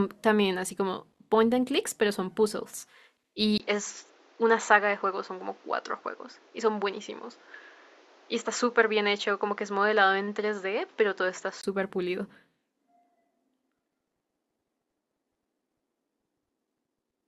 también así como point and clicks, pero son puzzles. Y es una saga de juegos, son como cuatro juegos y son buenísimos. Y está súper bien hecho, como que es modelado en 3D, pero todo está súper pulido.